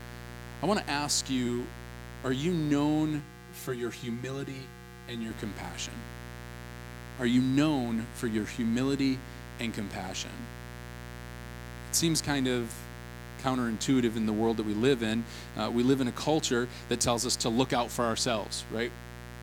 I want to ask you are you known for your humility and your compassion? Are you known for your humility and compassion? It seems kind of counterintuitive in the world that we live in. Uh, we live in a culture that tells us to look out for ourselves, right?